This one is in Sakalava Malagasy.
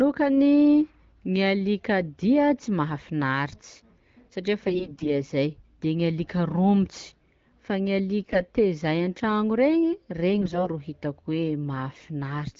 manokany gny alikadia tsy mahafinaritsy, satria efa i dia zay, de gny alika romotsy, fa gny alika tezay an-tragno regny, regny zao rô hitako hoe mahafinaritsy